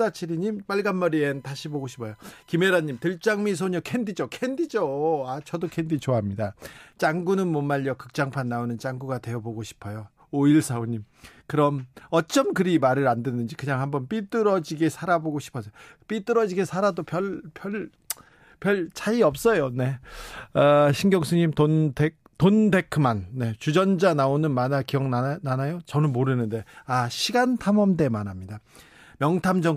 7472님, 빨간머리엔 다시 보고 싶어요. 김혜라님, 들장미 소녀 캔디죠. 캔디죠. 아, 저도 캔디 좋아합니다. 짱구는 못 말려 극장판 나오는 짱구가 되어보고 싶어요. 5145님. 그럼 어쩜 그리 말을 안 듣는지 그냥 한번 삐뚤어지게 살아보고 싶어서. 삐뚤어지게 살아도 별, 별, 별 차이 없어요. 네. 어, 신경수님, 돈, 댁, 돈 데크만 네, 주전자 나오는 만화 기억나나요? 저는 모르는데 아 시간 탐험대 만화입니다. 명탐정